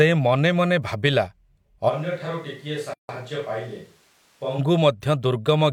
ମନେ ମନେ ଭାବିଲା ଅନ୍ୟଠାରୁ ଟିକିଏ ସାହାଯ୍ୟ ପାଇଲେ ପଙ୍ଗୁ ମଧ୍ୟ ଦୁର୍ଗମ